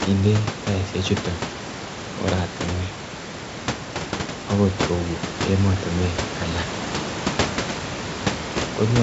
kinde taishechuto oratinwek akot kou emotinwek alak konyolu